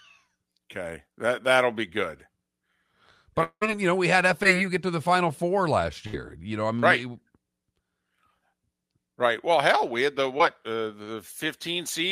okay, that that'll be good. But mean, you know, we had FAU get to the Final Four last year. You know, I mean, right. we, Right. Well, hell, we had the what? Uh, the 15 seed